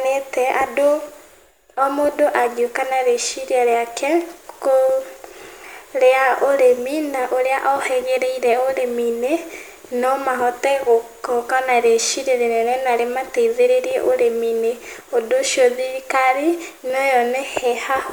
Andũ, o mũndũ angĩũka na rĩciria rĩake rĩa ũrĩmi na ũríĩ ohĩgĩrĩire ũrĩmi-inĩ, no mahote gũka na riciria rĩnene na rĩmateithĩrĩrie ũrĩmi-inĩ, ũndũ ũcio thirikari no yone he